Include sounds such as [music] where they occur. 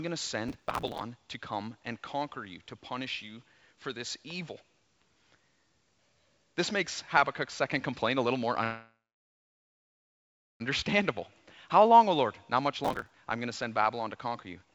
going to send Babylon to come and conquer you, to punish you for this evil. This makes Habakkuk's second complaint a little more [laughs] understandable. How long, O Lord? Not much longer. I'm going to send Babylon to conquer you.